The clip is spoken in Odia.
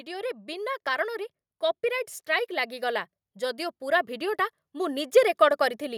ଭିଡିଓରେ ବିନା କାରଣରେ କପିରାଇଟ୍ ଷ୍ଟ୍ରାଇକ୍ ଲାଗିଗଲା । ଯଦିଓ ପୁରା ଭିଡିଓଟା ମୁଁ ନିଜେ ରେକର୍ଡ଼ କରିଥିଲି ।